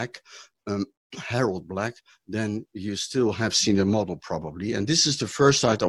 Black, um, Harold Black, then you still have seen the model probably. And this is the first slide I